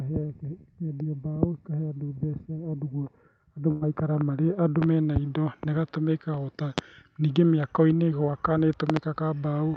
ĩkahe mwendia mbaũ, ikahe andũ mbeca, andũ magaikara marĩ andũ mena indo. Nĩngĩ mĩako-ini nĩ ĩtũmĩkaga mbao